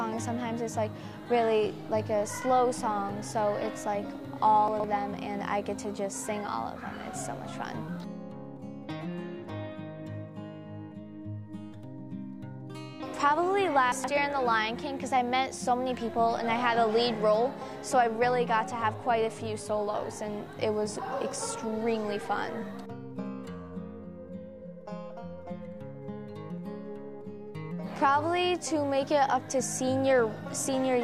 song, sometimes it's like really like a slow song. So it's like all of them and I get to just sing all of them. It's so much fun. Probably last year in The Lion King because I met so many people and I had a lead role, so I really got to have quite a few solos and it was extremely fun. Probably to make it up to senior, senior